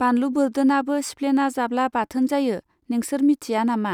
बानलु बोर्दोनाबो सिफ्लोना जाब्ला बाथोन जायो! नेंसोर मिथिया नामा.